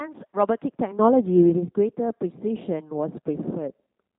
hence robotic technology with its greater precision was preferred